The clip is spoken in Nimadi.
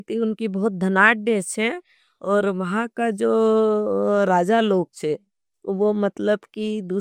उनकी बहुत धनाट देश है। और महा का जो राजा लोग है, वो मतलब की